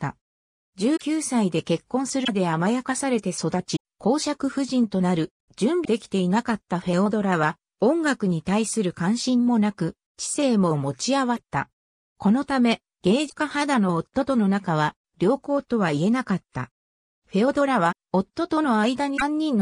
た。19歳で結婚するで甘やかされて育ち、公爵夫人となる準できていなかったフェオドラは音楽に対する関心もなく知性も持ち合わた。このため芸家肌の夫との仲は良好とは言えなかった。フェオドラは夫との間に人